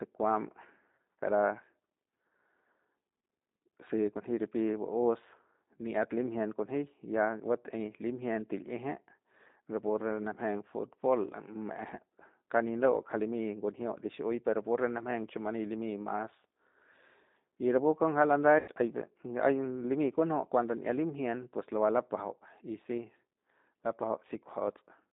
se kuam kara se kunji de ripi bu'usni'iat limjien kunji ya batꞌei limjien til'ieje rapu re namjeng fut bol maejep kauk nip la'u nja limi ngunjiu de xi'iui per napu re namjeng ke chiumani limi mas y rapu kauk ngaja landach hay ve hay limi kunju kuando n'iat limjien pus luba lapajau y si lapajau si kujuats